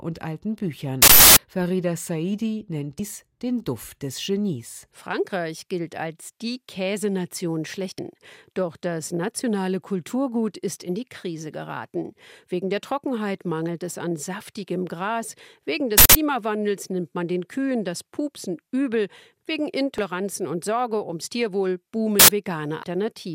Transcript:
und alten Büchern. Farida Saidi nennt dies den Duft des Genies. Frankreich gilt als die Käsenation schlechthin. Doch das nationale Kulturgut ist in die Krise geraten. Wegen der Trockenheit mangelt es an saftigem Gras, wegen des Klimawandels nimmt man den Kühen das Pupsen übel Wegen Intoleranzen und Sorge ums Tierwohl boomen vegane Alternativen.